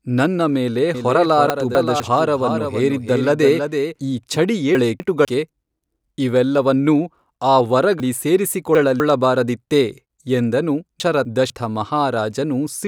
ನನ್ನ ಮೇಲೆ ಹೊರಲಾರದಷ್ಟು ಭಾರವನ್ನು ಹೇರಿದ್ದಲ್ಲದೆ ಈ ಛಡೀ ಏಟುಗಳೇಕೆ, ಇವೆಲ್ಲವನ್ನೂ ಆ ವರಗಳಲ್ಲಿ ಸೇರಿಸಿಕೊಳ್ಳಬಾರದಿತ್ತೇ ಎಂದನು ದಶರಥ ಮಾಹಾರಾಜನು